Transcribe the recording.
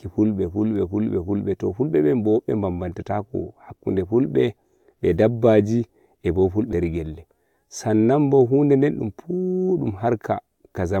fulbe fulbe to fulbe benbo be banbanta tako hakkude fulbe eh dabbaji eh fulbe dergelle sannan bo hude den fu dun harka ka